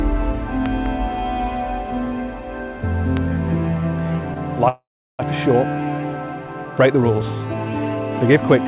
Life is short. Break the rules. Forgive quickly.